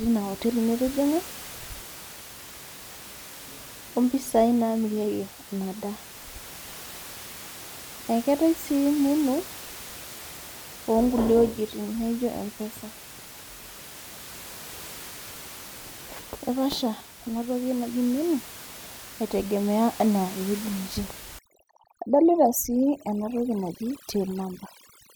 ina koteli nitijing'a, o impisai naamirieki ina daa. Ekeatai sii menu oonkulie wuejitin naijo empesa, epaasha ena toki naji menu aitegemea ana ewueji natii, adolita sii ena toki naji till number.